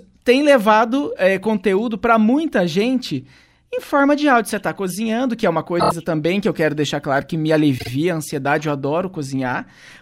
têm levado é, conteúdo para muita gente em forma de áudio. Você está cozinhando, que é uma coisa também que eu quero deixar claro que me alivia a ansiedade, eu adoro cozinhar.